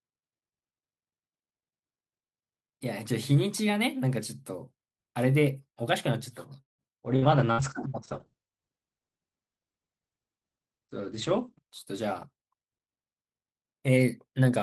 いや、ちょ、日にちがね、なんかちょっと、あれでおかしくなっちゃったの。俺まだ夏かと思ってたもん。そうでしょちょっとじゃあ、えーなん